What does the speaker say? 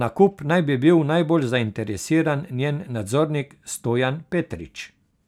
nakup naj bi bil najbolj zainteresiran njen nadzornik Stojan Petrič.